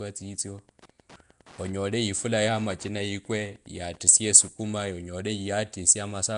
tsitsyo onyela yatisie amasafu